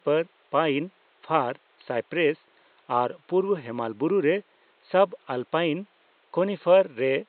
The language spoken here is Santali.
ᱯᱟᱭᱤᱱ, ᱯᱷᱟᱨ, ᱥᱟᱭᱯᱨᱮᱥ ᱟᱨ ᱯᱩᱨᱵᱚ ᱦᱮᱢᱟᱞ ᱵᱩᱨᱩᱨᱮ ᱥᱟᱵᱼᱟᱞᱯᱟᱭᱤᱱ ᱠᱚᱱᱤᱯᱷᱟᱨ ᱨᱮ